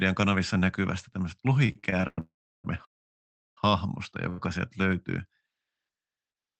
median kanavissa näkyvästä tämmöisestä lohikäärmehahmosta, joka sieltä löytyy –